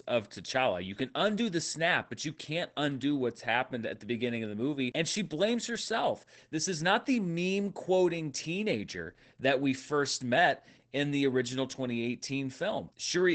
of T'Challa. You can un- undo the snap, but you can't undo what's happened at the beginning of the movie. And she blames herself. This is not the meme quoting teenager that we first met in the original 2018 film. Shuri